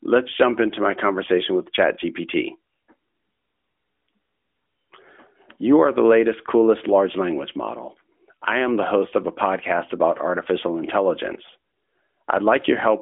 let's jump into my conversation with ChatGPT. You are the latest, coolest large language model. I am the host of a podcast about artificial intelligence. I'd like your help